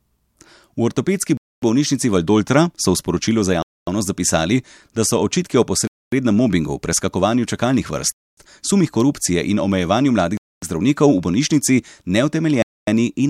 V Ortopedski bolnišnici Valdoltra so v sporočilu za javnost zapisali, da so očitki o posrednem mobingu, preskakovanju čakalnih vrst, sumih korupcije in omejevanju mladih zdravnikov v bolnišnici neutemeljeni